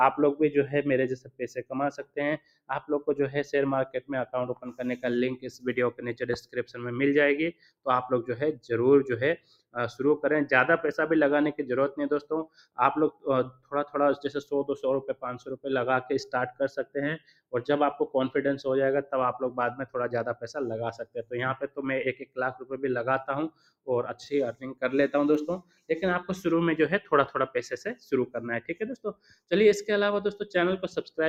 आप लोग भी जो है मेरे जैसे पैसे कमा सकते हैं आप लोग को जो है शेयर मार्केट में अकाउंट ओपन करने का लिंक इस वीडियो के नीचे डिस्क्रिप्शन में मिल जाएगी तो आप लोग जो है ज़रूर जो है शुरू करें ज़्यादा पैसा भी लगाने की ज़रूरत नहीं दोस्तों आप लोग थोड़ा थोड़ा जैसे सौ दो सौ रुपये पाँच सौ रुपये लगा के स्टार्ट कर सकते हैं और जब आपको कॉन्फिडेंस हो जाएगा तब आप लोग बाद में थोड़ा ज़्यादा पैसा लगा सकते हैं तो यहाँ पर तो मैं एक एक लाख रुपये भी लगाता हूँ और अच्छी अर्निंग कर लेता हूँ दोस्तों लेकिन आपको शुरू में जो है थोड़ा थोड़ा पैसे से शुरू करना है ठीक है दोस्तों चलिए इसके अलावा दोस्तों चैनल को सब्सक्राइब